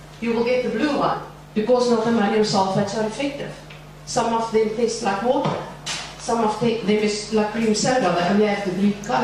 you will get the blue one because not the ammonium sulfates are effective. Some of them taste like water. Some of them is like cream soda, they only have the green